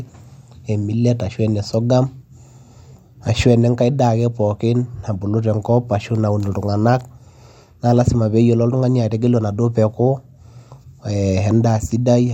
e millet ashu ene sorghum ashu enenkae daa ake pookin nabulu tenkop ashu naun iltung'anak naa lasima peyiolo oltung'ani ategelu enaduo peku eh endaa sidai